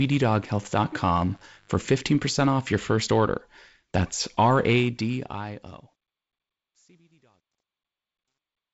CBDDogHealth.com for 15% off your first order. That's R A D I O. CBD Dog Health, healing